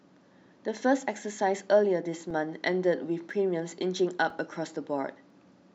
the first exercise earlier this month ended with premiums inching up across the board